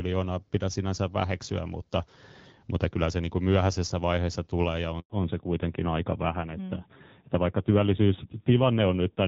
miljoonaa pidä sinänsä väheksyä, mutta mutta kyllä se niin kuin myöhäisessä vaiheessa tulee ja on, on se kuitenkin aika vähän, mm. että, mm. että vaikka työllisyystilanne on nyt tämän